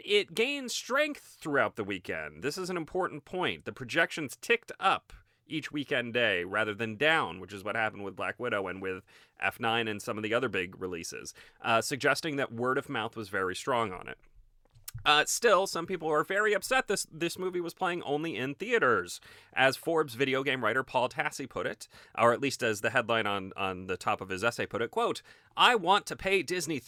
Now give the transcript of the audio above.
it gains strength throughout the weekend. This is an important point. The projections ticked up each weekend day rather than down, which is what happened with Black Widow and with F9 and some of the other big releases, uh, suggesting that word of mouth was very strong on it. Uh, still, some people are very upset this this movie was playing only in theaters, as Forbes video game writer Paul Tassi put it, or at least as the headline on on the top of his essay put it. "Quote: I want to pay Disney